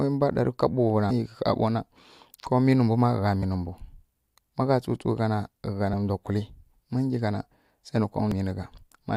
mambwa ɗarǝ kaɓona e ɦaa ɓo na ko myinǝ mbwuma gha myinǝ mbwu magha tsutsughana gha ndwa kuli ma ngyigha na se nǝ kowundangya myine gha